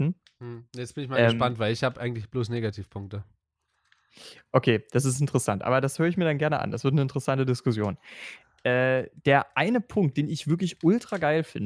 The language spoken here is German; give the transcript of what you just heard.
Hm, jetzt bin ich mal ähm, gespannt, weil ich habe eigentlich bloß Negativpunkte. Okay, das ist interessant, aber das höre ich mir dann gerne an. Das wird eine interessante Diskussion. Äh, der eine Punkt, den ich wirklich ultra geil